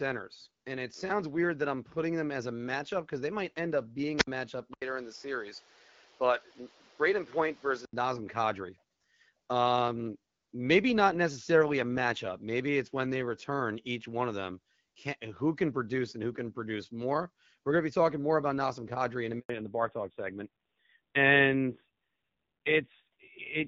centers. And it sounds weird that I'm putting them as a matchup because they might end up being matchup later in the series. But Brayden Point versus Nazem Kadri. Um, maybe not necessarily a matchup. Maybe it's when they return, each one of them, can, who can produce and who can produce more. We're going to be talking more about Nazem Kadri in a minute in the Bar Talk segment. And it's, it,